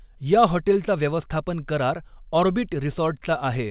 या हॉटेलचा व्यवस्थापन करार ऑर्बिट रिसॉर्टचा आहे